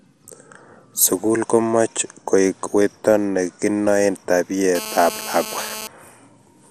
sukul komoch koek wetonekinoen tabiait ab lakwa